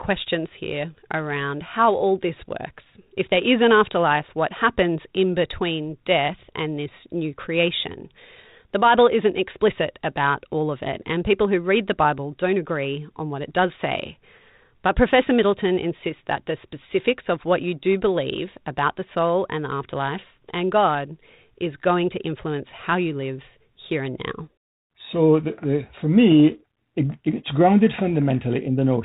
questions here around how all this works. If there is an afterlife, what happens in between death and this new creation? The Bible isn't explicit about all of it, and people who read the Bible don't agree on what it does say. But Professor Middleton insists that the specifics of what you do believe about the soul and the afterlife and God is going to influence how you live here and now? So, the, the, for me, it, it's grounded fundamentally in the